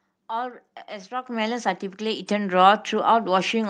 are as rock melons are typically eaten raw thorough washing